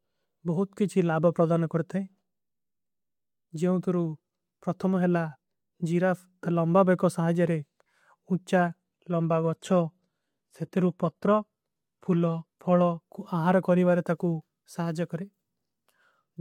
ବହୁତ କେଛୀ ଲାବା ପ୍ରଦାନ କରତେ ହୈଂ ଜିଯାଁ। ତୁରୁ ପ୍ରତ୍ତମହଲା ଜୀରାଫ ତା ଲଂବା ବେକୋ ସହାଜରେ ଉଚ୍ଛା ଲଂବା ଗଚ୍ଛୋ ସେତରୁ। ପତ୍ରା ଫୁଲା ଫଲା କୂ ଆହର କରୀବାରେ ତା କୂ ସହାଜରେ